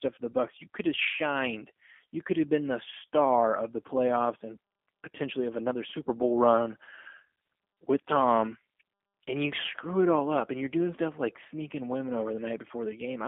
stuff for the Bucks. You could have shined. You could have been the star of the playoffs and potentially of another Super Bowl run with Tom. And you screw it all up, and you're doing stuff like sneaking women over the night before the game. I